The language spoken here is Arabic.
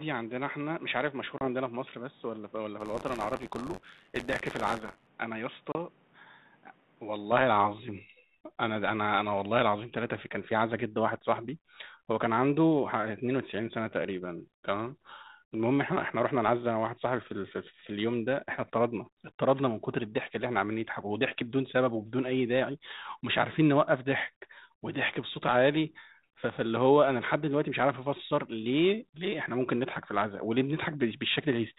عندنا احنا مش عارف مشهورة عندنا في مصر بس ولا في ولا في الوطن العربي كله الضحك في العزا انا يا اسطى والله العظيم انا انا انا والله العظيم ثلاثه في كان في عزا جد واحد صاحبي هو كان عنده ح- 92 سنه تقريبا تمام المهم احنا احنا رحنا نعزى انا واحد صاحبي في, ال- في, في اليوم ده احنا اتطردنا اتطردنا من كتر الضحك اللي احنا عمالين نضحك وضحك بدون سبب وبدون اي داعي ومش عارفين نوقف ضحك وضحك بصوت عالي ف- فاللي هو انا لحد دلوقتي مش عارف افسر ليه ليه احنا ممكن نضحك في العزاء وليه بنضحك بال- بالشكل الهستيري